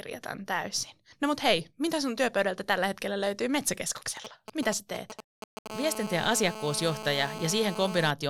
Allekirjoitan täysin. No mut hei, mitä sun työpöydältä tällä hetkellä löytyy Metsäkeskuksella? Mitä sä teet? Viestintä ja asiakkuusjohtaja ja siihen kombinaatioon